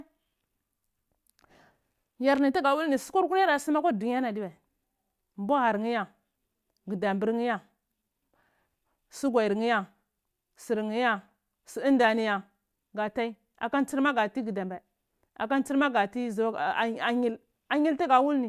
vorni taga wul ni gudambe aha yara sum ahwa danya ni diya adiwai ambuwar nhah ya gudambur nye ya sugar ni ya sir ni ya su indaniyal gun ta aka ntsir ma ganti anyit anyil tugu woll ni